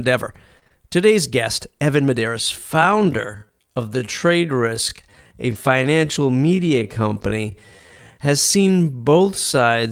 endeavor. Today's guest, Evan Medeiros, founder of The Trade Risk, a financial media company, has seen both sides of